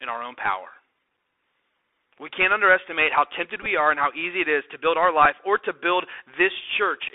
in our own power. We can't underestimate how tempted we are and how easy it is to build our life or to build this church